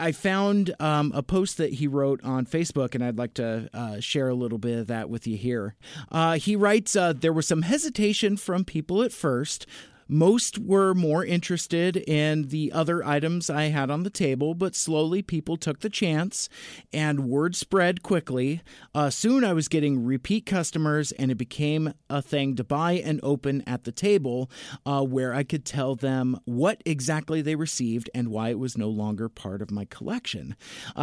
I, found um, a post that he wrote on Facebook, and I'd like to uh, share a little bit of that with you here. Uh, he writes uh, There was some hesitation from people at first, most were more interested in the other items I had on the table, but slowly people took the chance and word spread quickly. Uh, soon I was getting repeat customers and it became a thing to buy and open at the table uh, where I could tell them what exactly they received and why it was no longer part of my collection.